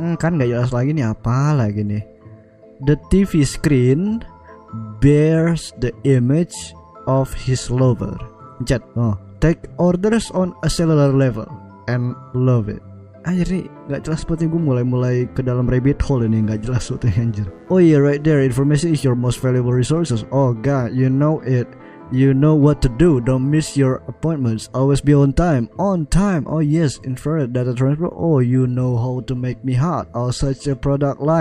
hmm, kan nggak jelas lagi nih apa lagi nih the TV screen bears the image of his lover pencet oh take orders on a cellular level and love it anjir nih nggak jelas seperti gue mulai-mulai ke dalam rabbit hole ini nggak jelas seperti anjir oh iya yeah, right there information is your most valuable resources oh god you know it You know what to do, don't miss your appointments, always be on time, on time, oh yes, infrared data transfer, oh you know how to make me hot, oh such a product line,